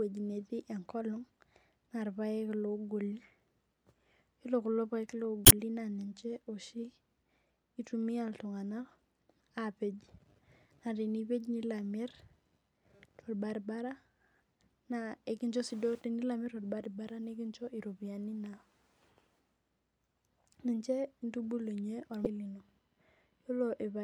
natii enkolong na ninche ogolo ore kulo paek ogolo na ninche oshi itumia ltunganak apej na tenipej nilo amir torbaribara ore peilo amir torbaribara nekincho iropiyiani naa ninche intibulunye ormarei lino ore kulo